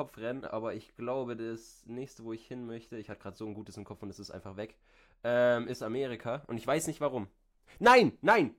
Kopf Rennen, aber ich glaube, das nächste, wo ich hin möchte, ich hatte gerade so ein gutes im Kopf und es ist einfach weg, ähm, ist Amerika. Und ich weiß nicht warum. Nein, nein,